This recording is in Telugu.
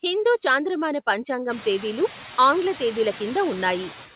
హిందూ చాంద్రమాన పంచాంగం తేదీలు ఆంగ్ల తేదీల కింద ఉన్నాయి.